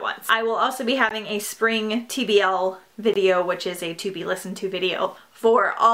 once. I will also be having a spring TBL video, which is a to be listened to video for all